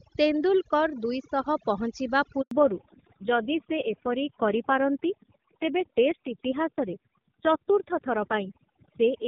ତେନ୍ଦୁଲ୍‌କର୍‌ ଦୁଇଶହ ପହଞ୍ଚିବା ପୂର୍ବରୁ ଯଦି ସେ ଏପରି କରିପାରନ୍ତି, ତେବେ ଟେଷ୍ଟ୍‌ ଇତିହାସରେ ଚତୁର୍ଥ ଥର ପାଇଁ, ସେ